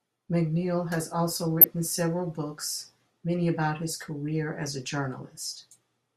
MacNeil has also written several books, many about his career as a journalist.